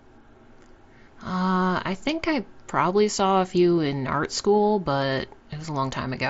Uh, I think I probably saw a few in art school, but it was a long time ago.